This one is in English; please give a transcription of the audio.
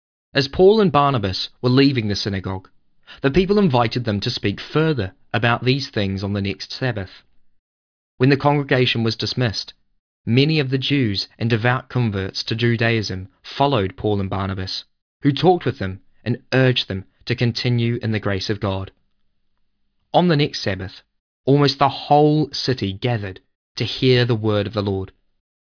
As Paul and Barnabas were leaving the synagogue, the people invited them to speak further about these things on the next Sabbath. When the congregation was dismissed, Many of the Jews and devout converts to Judaism followed Paul and Barnabas, who talked with them and urged them to continue in the grace of God. On the next Sabbath, almost the whole city gathered to hear the word of the Lord.